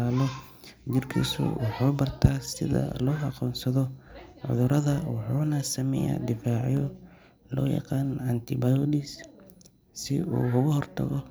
tallaalo, jirkiisu wuxuu barta sida loo aqoonsado cudurrada wuxuuna sameeyaa difaacyo loo yaqaan antibodies si uu uga hortago